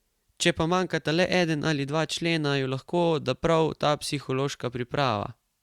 Če pa manjkata le eden ali dva člena, ju lahko da prav ta psihološka priprava.